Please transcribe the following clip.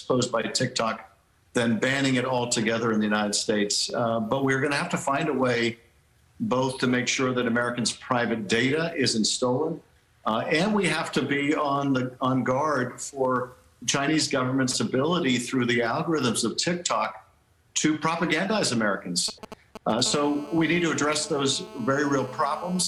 posed by TikTok than banning it altogether in the United States. Uh, but we're going to have to find a way both to make sure that Americans' private data isn't stolen, uh, and we have to be on the on guard for Chinese government's ability through the algorithms of TikTok to propagandize Americans. Uh, so we need to address those very real problems.